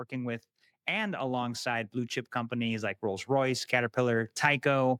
working with and alongside blue chip companies like Rolls Royce, Caterpillar, Tyco,